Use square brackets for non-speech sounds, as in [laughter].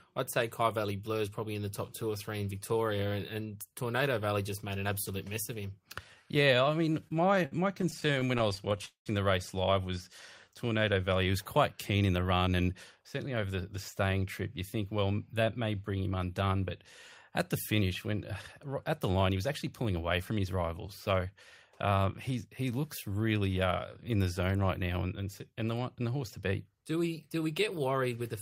I'd say Kai Valley is probably in the top two or three in Victoria, and, and, Tornado Valley just made an absolute mess of him. Yeah, I mean, my my concern when I was watching the race live was Tornado Valley was quite keen in the run, and certainly over the, the staying trip, you think, well, that may bring him undone, but at the finish, when [sighs] at the line, he was actually pulling away from his rivals, so. Um, he looks really uh, in the zone right now, and and, and the and the horse to beat. Do we do we get worried with the